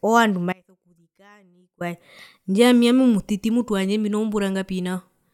owo vandu mbumaveso handje ami ami omutiti mutu handje mbino zombura ngapi nao